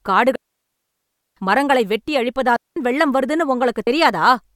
காடுகளை மரங்களை வெட்டி அழிப்பதால்தான் வெள்ளம் வருதுன்னு உங்களுக்கு தெரியாதா...